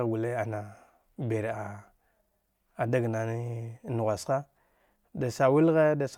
zaghasha de sawil ghe de se